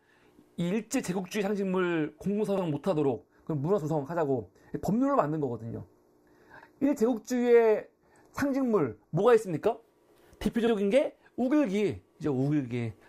일제 제국주의 상징물 공공사용 못하도록 그럼 문화조성 하자고 법률을 만든 거거든요. 일제국주의의 상징물 뭐가 있습니까? 대표적인 게 우글기, 이제 우글기,